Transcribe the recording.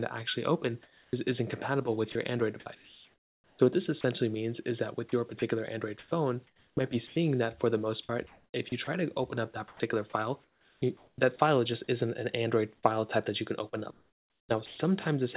to actually open is, isn't compatible with your Android device. So what this essentially means is that with your particular Android phone, you might be seeing that for the most part, if you try to open up that particular file, you, that file just isn't an Android file type that you can open up. Now, sometimes this